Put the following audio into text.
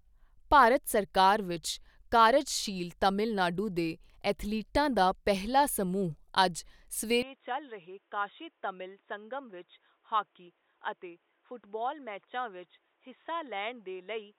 ਭਾਰਤ ਸਰਕਾਰ ਵਿੱਚ ਕਾਰਜਸ਼ੀਲ ਤਮਿਲਨਾਡੂ ਦੇ ਐਥਲੀਟਾਂ ਦਾ ਪਹਿਲਾਂ ਸਮੂਹ ਅੱਜ ਸਵੇਰੇ ਚਲ ਰਹੇ ਕਾਸ਼ੀ ਤਮਿਲ ਸੰਗਮ ਵਿੱਚ ਹਾਕੀ ਅਤੇ ਫੁੱਟਬਾਲ ਮੈਚਾਂ ਵਿੱਚ ਹਿੱਸਾ ਲੈਣ ਦੇ ਲਈ